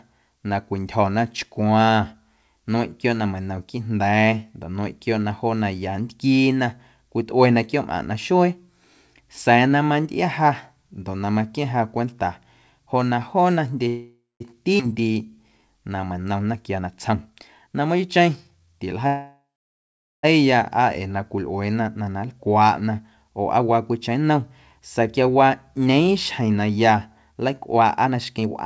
joona cwintyjo̱na chcwaⁿ nmeiⁿꞌ quiooꞌ na na manom quiiꞌjnda̱a̱ ndoꞌ nmeiⁿꞌ quiooꞌ na joona ya nntquiina cwitꞌuena quiooꞌmꞌaⁿꞌ naxuee sa̱a̱ na mantꞌia ja ndoꞌ na maquia̱ⁿ ja cwenta joꞌ na joona jndyetindiiꞌ na manomna quia natsjom na mayuuꞌcheⁿ tiljeiya aa ee na cwilꞌueena ꞌnaⁿ na nlcwaꞌna oo aa waa cwiicheⁿ nnom sa̱a̱ quiawaa ꞌñeeⁿ xjeⁿ na ya nleicꞌuaa aa na xqueⁿ